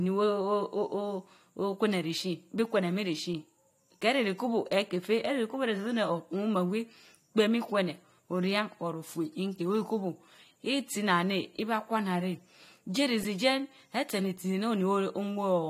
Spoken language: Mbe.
weh Okwene rishii bi kweneh mii rishii keh reh ri kubu ekeh feh, ereh rii kubu reh ezeh feh eneh oor owinime gwi, kpbeb mii kwene, orien or ofuea nkeh weh. ikubu. itsi nnan neh, ibaakwana reh. Jie rizii jien, etsen rizii neh oni woor onwor